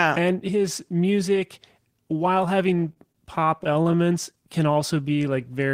And his music, while having pop elements, can also be like